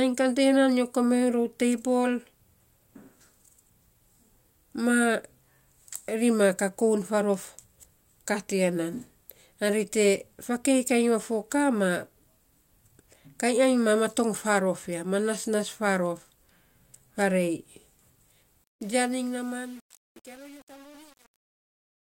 nainy kan to ya nan nyo komainy ror teibol, ma ri ma kakout faarof ka tiya nan ana ri te faakei kain a foka, ma kain ainy ma maton faarof ya, ma nasnas faarof, faarei jian iny naaman, sikia ro nyo ta moni nyo ma foiny, nom tsu